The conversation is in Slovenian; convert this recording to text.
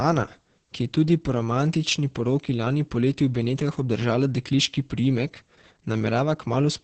Ana, ki je tudi po romantični poroki lani poleti v Benetkah obdržala dekliški priimek, namerava kmalu